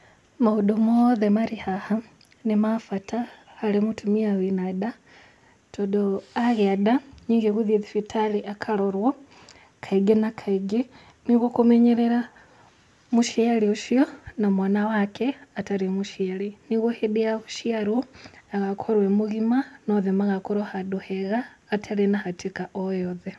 Maũndũ mothe marĩ haha nĩ ma bata harĩ mũtimia wĩna nda, tondũ agĩa nda nĩ- gũthiĩ thibitarĩ akarorwo kaingĩ na kaingĩ, nĩguo kũmenyerera mũciari ũcio na mwana wake atarĩ mũciari, nĩguo hĩndĩ ya gũciarwo agakorwo e mũgima na othe magakorwo handũ hega, hatarĩ na hatĩka o yothe.